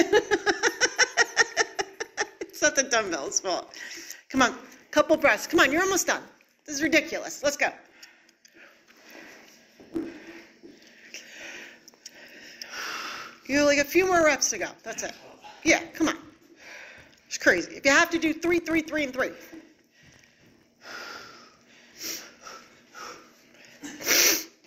not the dumbbell's fault. Come on, couple breaths. Come on, you're almost done. This is ridiculous. Let's go. You have like a few more reps to go. That's it. Yeah, come on. It's crazy. If you have to do three, three, three, and three.